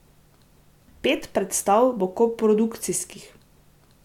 Pet predstav bo koprodukcijskih.